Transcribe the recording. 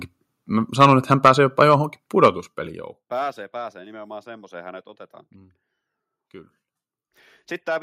Mä sanon, että hän pääsee jopa johonkin pudotuspelijoukkoon. Pääsee, pääsee. Nimenomaan semmoiseen hänet otetaan. Mm. Kyllä. Sitten tämä